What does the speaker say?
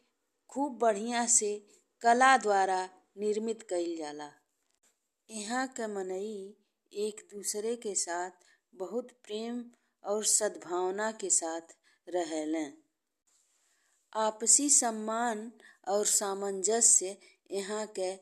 खूब बढ़िया से कला द्वारा निर्मित कईल जाला। इहाँ के माने एक-दूसरे के साथ बहुत प्रेम और सम्भावना के साथ रहले। आपसी सम्मान और सामंजस्य इहाँ के